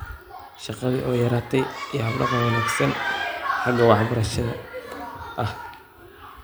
Shaqadii oo yaraatay iyo hab-dhaqan wanaagsan oo xagga waxbaridda ah.